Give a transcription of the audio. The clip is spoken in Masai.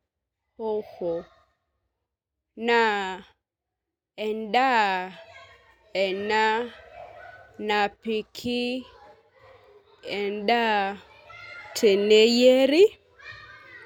hoho. Naa edaa ena napiki edaa teneyieri